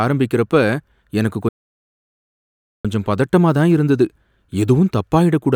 ஆரம்பிக்கறப்ப எனக்கு கொஞ்சம் பதட்டமா இருந்தது, எதுவும் தப்பாயிடக்கூடாதுன்னு